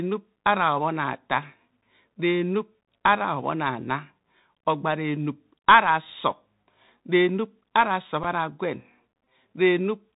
renub ara obhonatar, renub ara obhona ana, ogba renub ara sub, renub ara sub ara gwen renub